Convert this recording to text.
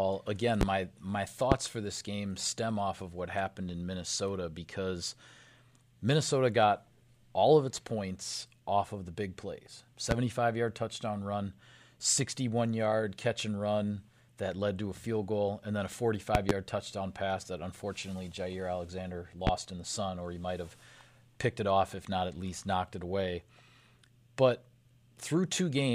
again, my my thoughts for this game stem off of what happened in Minnesota because Minnesota got all of its points off of the big plays. 75-yard touchdown run, 61-yard catch and run that led to a field goal and then a 45-yard touchdown pass that unfortunately Jaire Alexander lost in the sun or he might have picked it off, if not at least knocked it away. But through two games,